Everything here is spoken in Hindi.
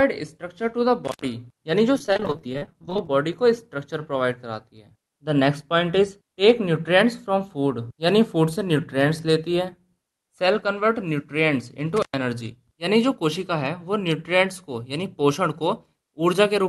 provide structure to the body यानी जो सेल होती है वो बॉडी को स्ट्रक्चर प्रोवाइड कराती है the next point is take nutrients from food यानी फूड से न्यूट्रिएंट्स लेती है cell convert nutrients into energy यानी जो कोशिका है वो न्यूट्रिएंट्स को यानी पोषण को ऊर्जा के रूप